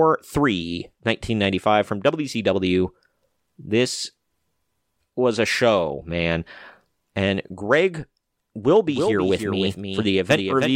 III, 1995, from WCW. This was a show, man. And Greg will be here with me for the event